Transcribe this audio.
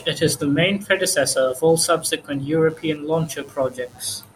it is the main predecessor of all subsequent European launcher projects.